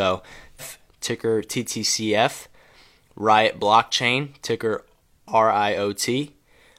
So, Chef, ticker TTCF, Riot Blockchain, ticker RIOT,